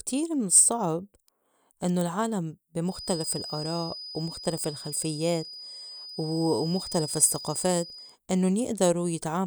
كتير من الصّعب إنّو العالم بي مُختلف الأراء ومُختلف الخلفيّات و ومُختلف الثقافات إنُّن يئدرو يتعاملو